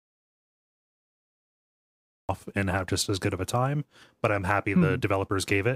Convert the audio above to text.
off and have just as good of a time. But I'm happy mm. the hmm. developers gave